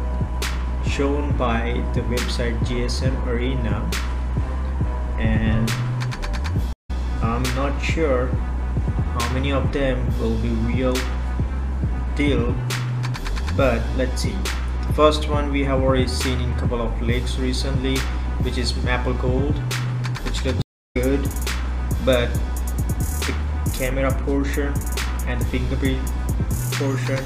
shown by the website GSM Arena and I'm not sure how many of them will be real deal but let's see first one we have already seen in couple of lakes recently which is maple gold which looks good but the camera portion and the fingerprint portion